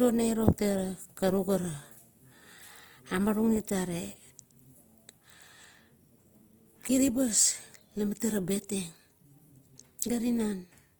nairo tara karukara. Amarung it are kiribas la tara betieng, ga rinan